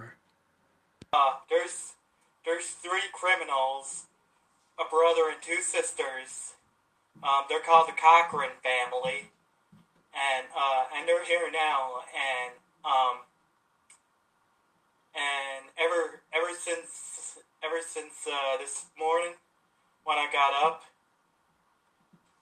Uh, there's, there's three criminals, a brother and two sisters. Um, they're called the Cochran family, and uh, and they're here now. And um, and ever ever since ever since uh, this morning when I got up,